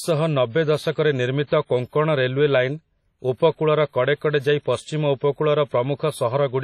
ଉଣେଇଶଶହନବେ ଦଶକରେ ନିର୍ମିତ Konkan railway line, ଉପକୂଳର କଡ଼େକଡ଼େ ଯାଇ ପଶ୍ଚିମ ଉପକୂଳର ପ୍ରମୁଖ ସହରଗୁଡ଼ିକୁ